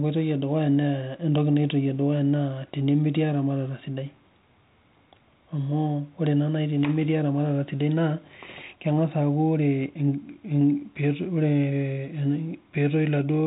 enkoitoi edukuya naa tenemetii eramatata sidai amu ore taa naaji tenemkti eramatata sidai naa keng'as aku ore petoi eladuo